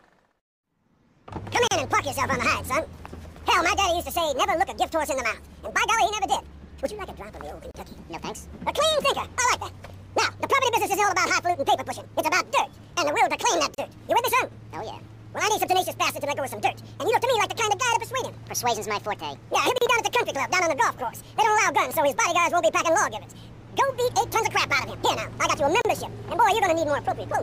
and pluck yourself on the hide, son. Hell, my daddy used to say, never look a gift horse in the mouth. And by golly, he never did. Would you like a drop of the old Kentucky? No, thanks. A clean thinker. I like that. Now, the property business is all about highfalutin paper pushing. It's about dirt and the will to claim that dirt. You with me, son? Oh, yeah. Well, I need some tenacious bastard to let go of some dirt. And you look to me like the kind of guy to persuade him. Persuasion's my forte. Yeah, he'll be down at the country club, down on the golf course. They don't allow guns, so his bodyguards won't be packing lawgivers. Go beat eight tons of crap out of him. Here now, I got you a membership. And boy, you're gonna need more appropriate clothing.